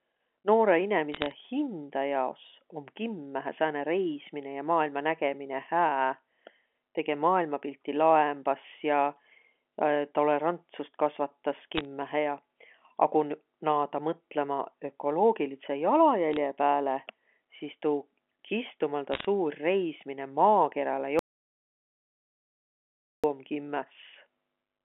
Noorõ inemise hindä jaos om kimmähe sääne reismine ja maailma nägemine hääTege maailmapilti laembas ja tolerantsust kasvatas kimmähe ja. A ku n- naadaq mõtlõma ökoloogilidsõ jalajäle pääle, sis tuu kistumaldaq suur reismine maakeräle om kimmäs.